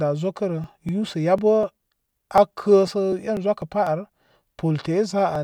da zokərə yusə yabə akəsə en zəkə pa ar pulke iza